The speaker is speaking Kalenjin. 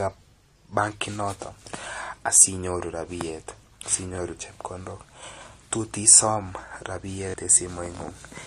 bankit noton asinyoru rabiyet sinyoru chepkondok, tot isom rabiyet en simoingung.